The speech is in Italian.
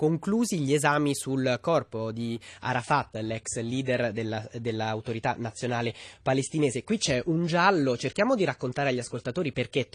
conclusi gli esami sul corpo di Arafat, l'ex leader della, dell'autorità nazionale palestinese. Qui c'è un giallo, cerchiamo di raccontare agli ascoltatori perché è